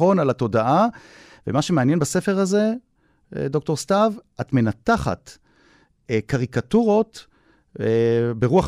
על התודעה. ומה שמעניין בספר הזה, אה, דוקטור סתיו, את מנתחת אה, קריקטורות ברוח